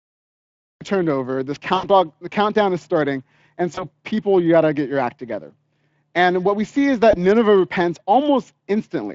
turned over. This the countdown is starting. And so people, you got to get your act together. And what we see is that Nineveh repents almost instantly.